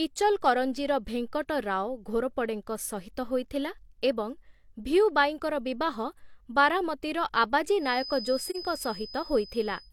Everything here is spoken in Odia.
ଇଚଲକରଞ୍ଜିର ଭେଙ୍କଟରାଓ ଘୋରପଡ଼େଙ୍କ ସହିତ ହୋଇଥିଲା ଏବଂ ଭିଊବାଈଙ୍କର ବିବାହ ବାରାମତୀର ଆବାଜୀ ନାୟକ ଯୋଶୀଙ୍କ ସହିତ ହୋଇଥିଲା